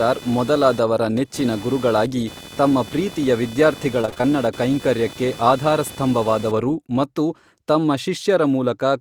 ಮೊದಲಾದವರ ನೆಚ್ಚಿನ ಗುರುಗಳಾಗಿ ತಮ್ಮ ಪ್ರೀತಿಯ ವಿದ್ಯಾರ್ಥಿಗಳ ಕನ್ನಡ ಕೈಂಕರ್ಯಕ್ಕೆ ಆಧಾರ ಸ್ಥಂಭವಾದವರು ಮತ್ತು ತಮ್ಮ ಶಿಷ್ಯರ ಮೂಲಕ